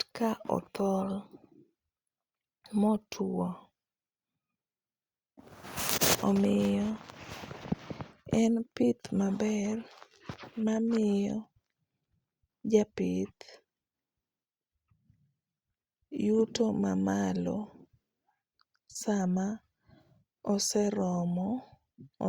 ka othol motwo. Omiyo en pith maber ma miyo japith yuto ma malo sama oseromo,